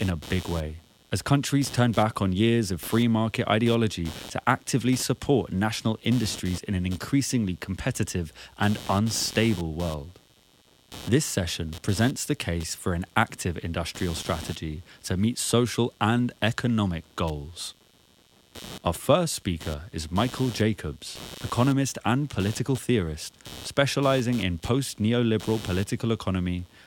in a big way as countries turn back on years of free market ideology to actively support national industries in an increasingly competitive and unstable world. This session presents the case for an active industrial strategy to meet social and economic goals. Our first speaker is Michael Jacobs, economist and political theorist specializing in post neoliberal political economy,